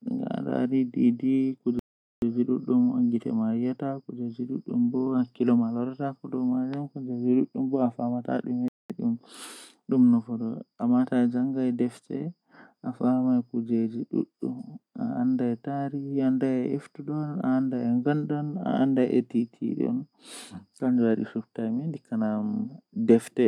nyidam atuta